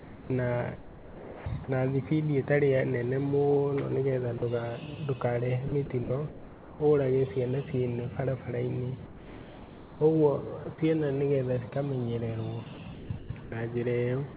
na nathibindi ĩtarĩ nene mũno nĩgetha ndũkarehe mĩtino, ũrage ciana ciene barabara-inĩ. ũguo nĩgetha ciana cikamenyererwo na njĩra ĩo.